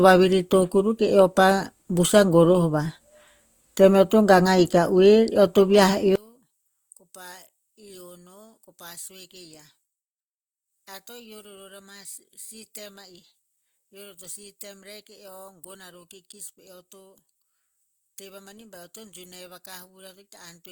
vavirito kuru keo pa bus a goroh o a vah. Tem eo to gang anik a oer eo to viah eo, ko pa ioh no ko pa sue ke ya. Ear to ioh ror ama si tem a i, ioh roh si tem reh keo gon aru o kikis pe eo ta teh va mani ba eo to junev akah vur eo to ita antoen